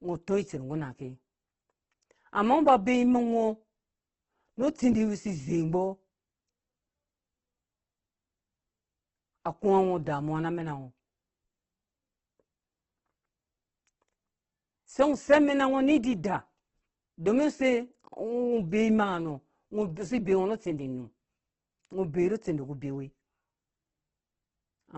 ngɔ tɔɔ itser mggunake amma ngo ba bei imango nu tsindi wuwi se zei ngbɔ akũwã ngɔ damuwã na amɛna ngɔ sei mgo sei amɛna ngɔ ni dida domin se ngo bei imanga nɔ si bei ngo nu tsĩndi num ngo bei nu nu tsĩndi ku biwe